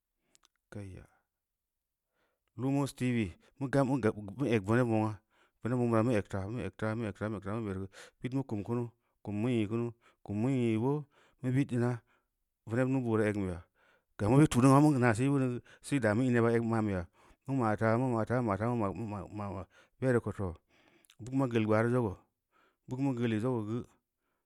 Kaiya nomos tu mu gam mu gab mu eg veneb nuuongna veneb nueng bira mu eg taa mu eg faa mu eg faa mu eg faa mu bereu geu bid kum kunu kum mu nyi kunu, kum mu nyi boo mu bid ma veneb nuu-boora egn biya gam bnu be tu’ningn ma mugeu naase beuneu geu se da mu in yeba eg ma’n beya ma ma’ taa mu ma’ taa mu ma’ ma’ ma’ bereu ko too vug ma geul gbaru zoga, vug mu geuleu zogeu